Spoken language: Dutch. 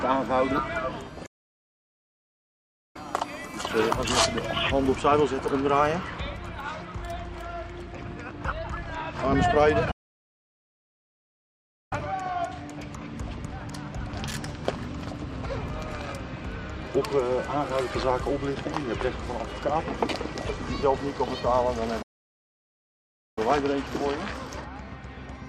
aangehouden. Eh, als je de handen opzij wil zetten, omdraaien. Armen spreiden. Op uh, aangehouden zaken oplichten. Je hebt recht van advocaat. Als je die zelf niet kan betalen, dan hebben wij er eentje voor je.